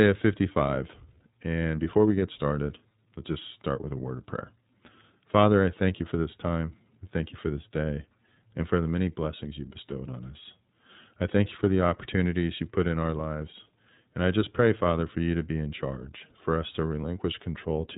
55, and before we get started, let's just start with a word of prayer. Father, I thank you for this time, thank you for this day, and for the many blessings you've bestowed on us. I thank you for the opportunities you put in our lives, and I just pray, Father, for you to be in charge, for us to relinquish control to